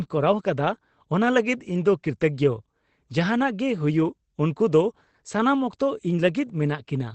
ᱠᱚᱨᱟᱣ ᱟᱠᱟᱫᱟ ᱚᱱᱟ ᱞᱟᱹᱜᱤᱫ ᱤᱧ ᱫᱚ ᱠᱨᱤᱛᱚᱜᱜᱚ ᱾ ᱡᱟᱦᱟᱱᱟᱜ ᱜᱮ ᱦᱩᱭᱩᱜ ᱩᱝᱠᱩ ᱫᱚ ᱥᱟᱱᱟᱢ ᱚᱠᱛᱚ ᱤᱧ ᱞᱟᱹᱜᱤᱫ ᱢᱮᱱᱟᱜ ᱠᱤᱱᱟ ᱾